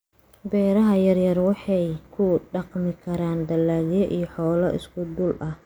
Beeraha yaryar waxay ku dhaqmi karaan dalagyo iyo xoolo isku dhul ah.